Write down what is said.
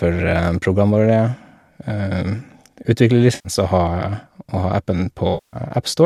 for programvareutviklerlisens å ha å ha appen på Appstore.